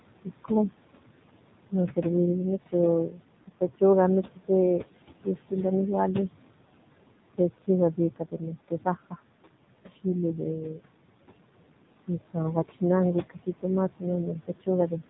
icon serbirigui pechuga quistilia she chigual de raja ica guachinango de pechuga de